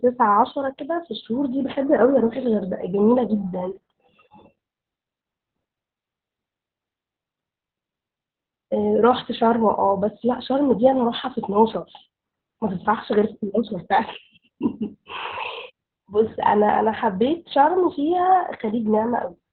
تسعة عشرة كده في الشهور دي بحب قوي اروح الغردقه جميله جدا آه، رحت شرم اه بس لا شرم دي انا اروحها في 12 ما تطرحش غير في 12 فعلا بص انا انا حبيت شرم فيها خليج نعمة قوي